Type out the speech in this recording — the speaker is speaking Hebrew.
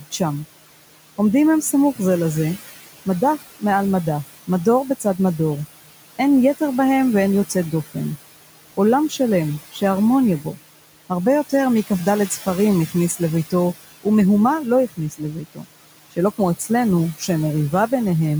וקידשם. עומדים הם סמוך זה לזה, מדף מעל מדף, מדור בצד מדור. אין יתר בהם ואין יוצא דופן. עולם שלם, שהרמוניה בו. הרבה יותר מכ"ד ספרים הכניס לביתו, ומהומה לא הכניס לביתו. שלא כמו אצלנו, שמריבה ביניהם,